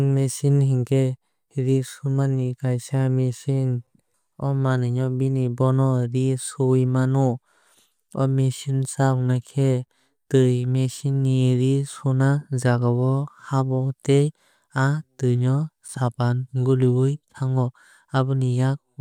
machine hinkhe ree sumani kaisa machine. O manwui bini bono ree suui mano. O machine chalok khe tui machine ni ree suna jagao habo tei aa tui o sapan goliui thango. Aboni yak